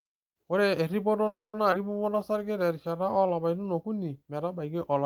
Ore erripoto naa enkipimoto osarge terishata oolapaitin okuni metabaiki